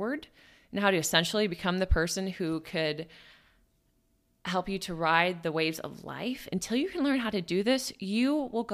and how to essentially become the person who could help you to ride the waves of life, until you can learn how to do this, you will